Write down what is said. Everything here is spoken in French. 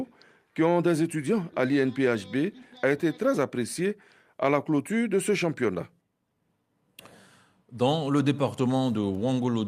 qui ont des étudiants à l'INPHB, a été très apprécié à la clôture de ce championnat. Dans le département de Wangolodougou,